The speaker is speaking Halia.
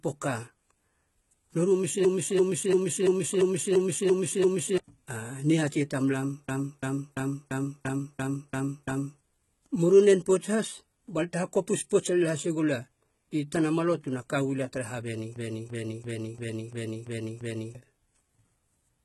poka, nori u misinari niatei tamlam Murunen pouts has bal te hakopis pouts lel hasi gula i tanamalo tuna kau lia tere habeni.